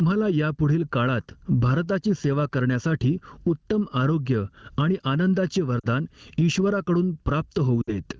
तुम्हाला यापुढील काळात भारताची सेवा करण्यासाठी उत्तम आऱोग्य आणि आनंदाचे वरदान ईश्वराकडून प्राप्त होऊ देत.